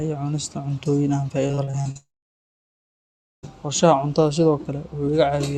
iyo cunista cuntooyin aan faa'iido lahayn. Qorshaha cuntada sidoo kale wuxuu iga caawiyaa